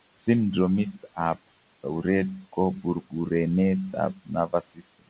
Syndromit ab tourette ko burburenet ab nervous system